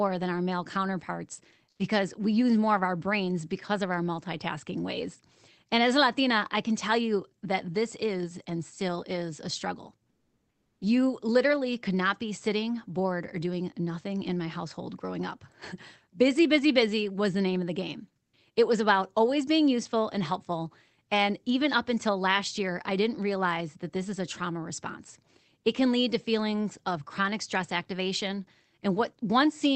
than our male counterparts, because we use more of our brains because of our multitasking ways. And as a Latina, I can tell you that this is and still is a struggle. You literally could not be sitting, bored, or doing nothing in my household growing up. busy, busy, busy was the name of the game. It was about always being useful and helpful. And even up until last year, I didn't realize that this is a trauma response. It can lead to feelings of chronic stress activation. And what once seemed